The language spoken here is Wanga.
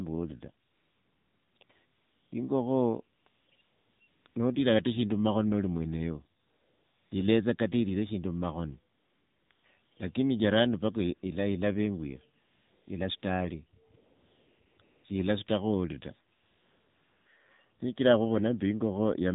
hambi woli ta. Ingokho notira hata shindu mu makhono noli mweneyo iletsa kata ilire shindu mu makhono. Lakini jirani mpaka ila, ilavenguya, ilasuta ale, shilasutakho woli ta nisho shikira khuvola mbu ingokho